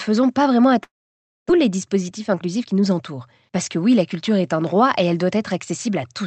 faisons pas vraiment attention les dispositifs inclusifs qui nous entourent. Parce que oui, la culture est un droit et elle doit être accessible à